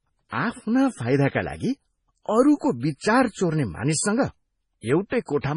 आफ्ना फाइदाका लागि अरूको विचार चोर्ने मानिससँग एउटै कोठामा